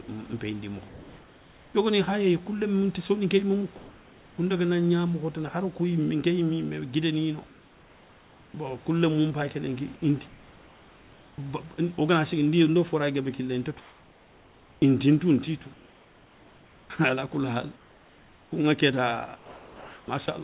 npéyindi mokho gna, yogoni kha yéyi kou lémou nta soninké yimé moukou, kou ndaga na gna mokho tana haro kou yimmé nké yimé yimé, guidé niya no, bon kou lémou npayi kéni inti wo gana sigui ndi ndo fo raya guémé kilé ntétou. Inti ntou nti tou, alakoulihali kouŋa kéta massalaw